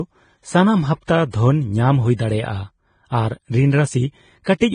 ᱥᱟᱱᱟᱢ ᱦᱟᱯᱛᱟ ᱫᱷᱚᱱ ᱧᱟᱢ ᱦᱩᱭ ᱫᱟᱲᱽᱮᱭᱟᱜᱼᱟ, ᱟᱨ ᱨᱤᱱ ᱨᱟᱥᱤ ᱠᱟᱹᱴᱤᱡ